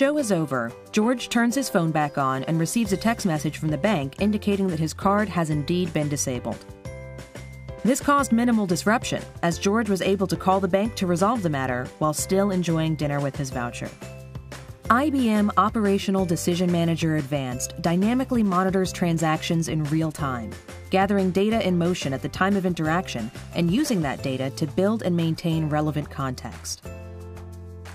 show is over, George turns his phone back on and receives a text message from the bank indicating that his card has indeed been disabled. This caused minimal disruption, as George was able to call the bank to resolve the matter while still enjoying dinner with his voucher. IBM Operational Decision Manager Advanced dynamically monitors transactions in real time, gathering data in motion at the time of interaction and using that data to build and maintain relevant context.